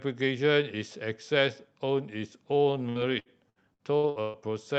application is assess on its own merit through a process